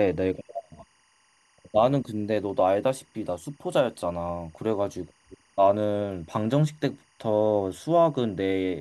내가 나는 근데 너도 알다시피 나 수포자였잖아. 그래가지고 나는 방정식 때부터 수학은 내